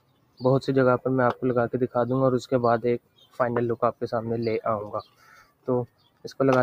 बहुत सी जगह पर मैं आपको लगा के दिखा दूंगा और उसके बाद एक फ़ाइनल लुक आपके सामने ले आऊँगा तो इसको लगा